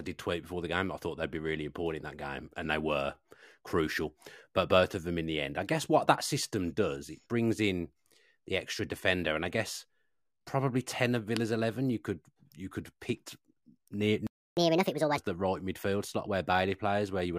did tweet before the game. I thought they'd be really important in that game, and they were crucial. But both of them in the end. I guess what that system does, it brings in the extra defender, and I guess probably ten of Villa's eleven. You could you could pick near near enough. It was always the right midfield slot where Bailey plays, where you were